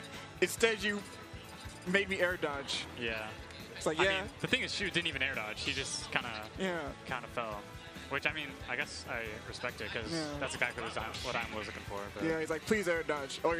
instead you made me air dodge. Yeah. It's like, yeah. I mean, the thing is, Shu didn't even air dodge. He just kind of yeah. kind of fell. Which, I mean, I guess I respect it because yeah. that's exactly what I'm, what I'm looking for. But. Yeah, he's like, please air dodge. Oh, you're